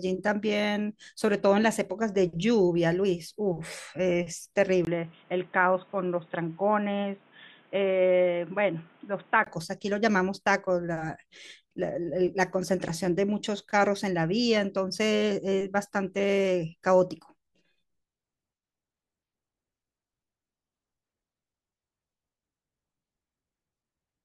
también, sobre todo en las épocas de lluvia, Luis, uff, es terrible. El caos con los trancones, eh, bueno, los tacos, aquí lo llamamos tacos, la, la, la- la concentración de muchos carros en la vía, entonces es bastante caótico.